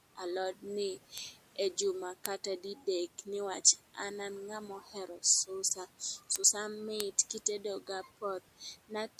alod ni e juma kata didek nikceh an ang'amo hero susa .Susa mit kitedo gapoth. Natiyo